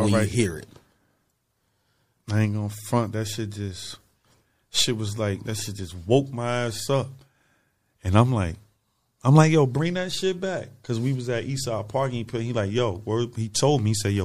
All when right. you hear it? I ain't gonna front. That shit just shit was like that shit just woke my ass up. And I'm like, I'm like, yo, bring that shit back. Cause we was at Eastside Park he put he like, yo, word, he told me, he said, yo,